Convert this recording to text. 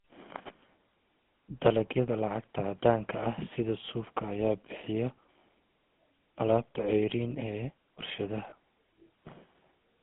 Dalagyada lacagta caddaanka ah sida suufka ayaa bixiya alaabta ceeriin ee warshadaha.